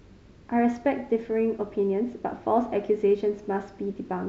I respect differing opinions but false accusations must be debunked